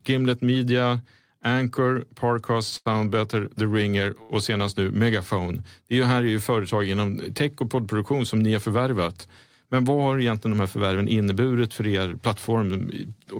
Gimlet Media, Anchor, Parcast, Soundbetter, The Ringer och senast nu Megaphone. Det här är ju företag inom tech och poddproduktion som ni har förvärvat. Men vad har egentligen de här förvärven inneburit för er plattform eh,